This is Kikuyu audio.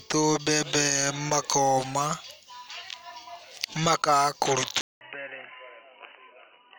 mbembe makoma, makaga kũrutwo mbere.